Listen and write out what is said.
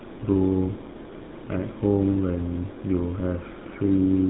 do at home when you have